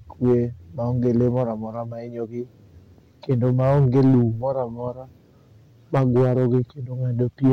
kwe maonge le moro amora mahinyogi kendo maonge lum moro amora magwarogi kendo ng'ado pien